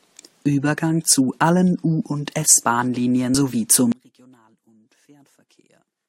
Übergang zu allen U- und S-Bahnlinien sowie zum Regional- und Fernverkehr.